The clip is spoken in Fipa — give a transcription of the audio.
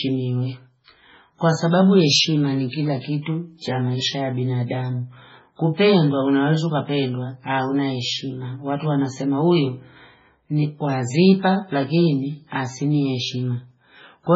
shing'weng'we Kwa sababu yeshima ni kila kitu jamaisha ya binadamu. Kupemba, unawoju kapemba, auna yeshima. Watu wanasema uyu ni wazipa, lakini asini yeshima.